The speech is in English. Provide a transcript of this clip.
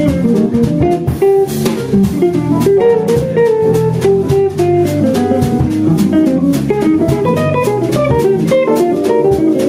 Thank you.